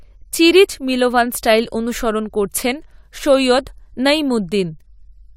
Ciric Milovan style অনুসরণ করছেন সৈয়দ নঈমুদ্দিন